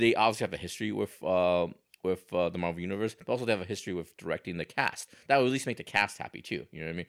they obviously have a history with. Uh, with uh, the Marvel Universe, but also they have a history with directing the cast. That would at least make the cast happy too. You know what I mean?